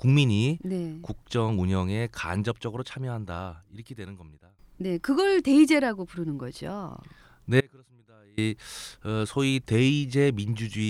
국민이 네. 국정 운영에 간접적으로 참여한다 이렇게 되는 겁니다. 네, 그걸 대의제라고 부르는 거죠. 네, 이 어, 소위 대의제 민주주의라고